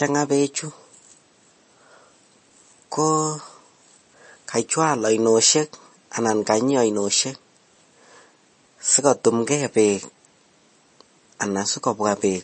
kajanga bechu koo kachwal oinoshek anan kanyii oinoshek sikotumngee beek Anan sikobwaa beek